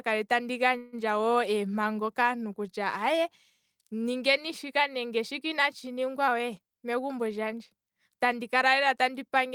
kale tandi gandja eempango kaantu kutya ayee, ningeni shika nenge shika inatshi ningwa we megumbo lyandje, tandi kala lela tandi pangele